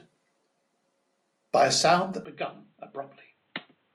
by a sound that began abruptly.